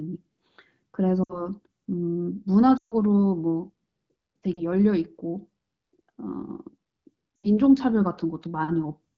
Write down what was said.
그래서 음, 문화적으로 뭐 되게 열려 있고 어, 인종차별 같은 것도 많이